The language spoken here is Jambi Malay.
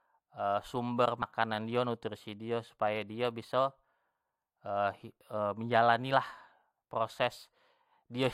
sumber makanan dio, nutrisi dio, supayo dio biso menjalani lah proses dio